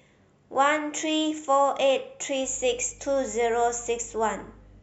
one three four eight three six two zero six one